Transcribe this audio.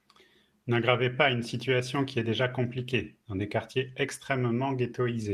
N’aggravez pas une situation qui est déjà compliquée dans des quartiers extrêmement ghettoïsés